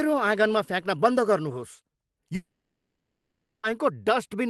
आँगनमा फ्याँक्न बन्द गर्नुहोस्। यो तपाईँको डस्टबिन